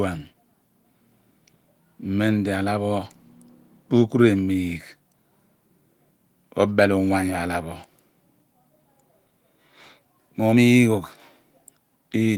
mon di aala pho puru ku remugh obel uwangu awe pho mo mughogh